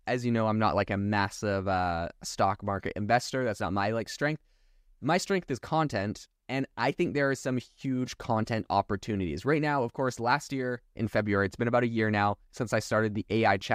as you know, I'm not like a massive uh, stock market investor. That's not my like strength. My strength is content and I think there are some huge content opportunities. Right now, of course, last year in February, it's been about a year now since I started the AI chat